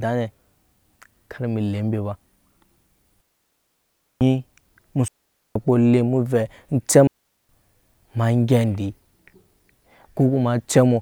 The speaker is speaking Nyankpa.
ne ker emi lee embe onyi mu sa lee mu vɛ ocɛ a ema engyɛp endee ko kuma ocɛ mu